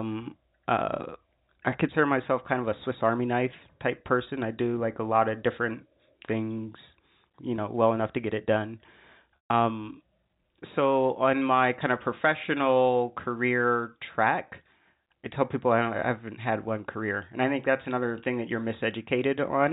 um, uh, I consider myself kind of a Swiss Army knife type person. I do like a lot of different things, you know, well enough to get it done. Um, so on my kind of professional career track, I tell people I, I, haven't had one career, and I think that's another thing that you're miseducated on.